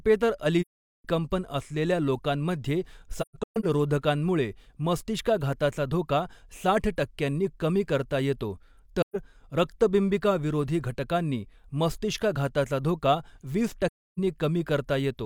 झडपेतर अलिंदी विकंपन असलेल्या लोकांमध्ये, साकळणरोधकांमुळे मस्तिष्काघाताचा धोका साठ टक्क्यांनी कमी करता येतो, तर रक्तबिंबिकाविरोधी घटकांनी मस्तिष्काघाताचा धोका वीस टक्क्यांनी कमी करता येतो.